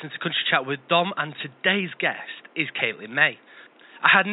to Country Chat with Dom, and today's guest is Caitlin May. I had an